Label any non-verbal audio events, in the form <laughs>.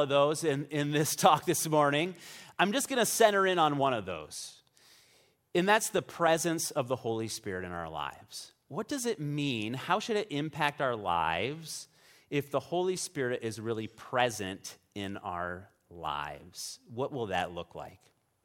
of those in, in this <laughs> talk this morning. I'm just going to center in on one of those, and that's the presence of the Holy Spirit in our lives what does it mean? How should it impact our lives if the Holy Spirit is really present in our lives? What will that look like?